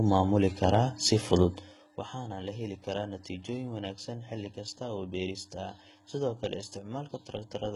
maamuli karaa si fudud, waxaana la heli karaa natiijooyin wanaagsan xilli kasta oo beerista ah. Sidoo kale, isticmaalka taraktarrada